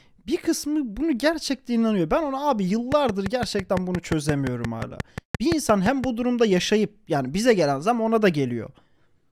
Bir kısmı bunu gerçekten inanıyor. Ben ona abi yıllardır gerçekten bunu çözemiyorum hala. Bir insan hem bu durumda yaşayıp yani bize gelen zam ona da geliyor.